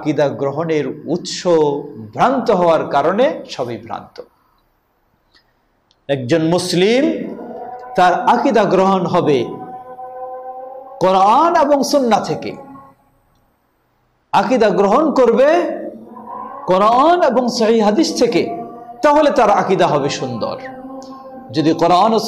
আকিদা গ্রহণের উৎস ভ্রান্ত হওয়ার কারণে সবই ভ্রান্ত একজন মুসলিম তার আকিদা গ্রহণ হবে কোরআন এবং সুন্না থেকে আকিদা গ্রহণ করবে কোরআন এবং সহি হাদিস থেকে তাহলে তার আকিদা হবে সুন্দর যদি কোরআন ও